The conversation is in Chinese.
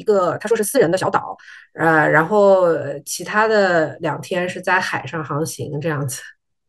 个他说是私人的小岛。呃，然后呃其他的两天是在海上航行这样子。